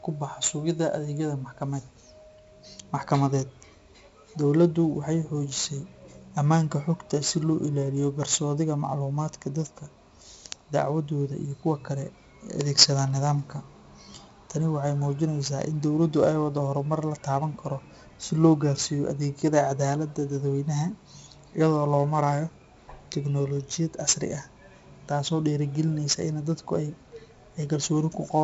ku baxa sugidda adeegyada maxkamadeed. Dowladdu waxay xoojisay ammaanka xogta si loo ilaaliyo qarsoodiga macluumaadka dadka dacwooda iyo kuwa kale ee adeegsada nidaamka. Tani waxay muujinaysaa in dowladdu ay waddo horumar la taaban karo si loo gaarsiiyo adeegyada cadaaladda dadweynaha iyada oo loo marayo teknoolojiyad casri ah, taasoo dhiirrigelinaysa in dadku ay kalsooni ku